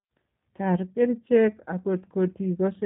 Taar kercheek akot kotii kose